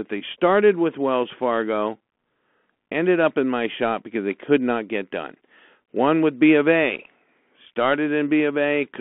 that they started with Wells Fargo, ended up in my shop because they could not get done. One with B of A. Started in B of A,